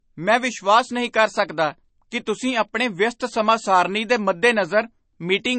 ਮੈਂ ਵਿਸ਼ਵਾਸ ਨਹੀਂ ਕਰ ਸਕਦਾ ਕੀ ਤੁਸੀਂ ਆਪਣੇ ਵਿਅਸਤ ਸਮਾਂ ਸਾਰਣੀ ਦੇ ਮੱਦੇ ਨਜ਼ਰ ਮੀਟਿੰਗ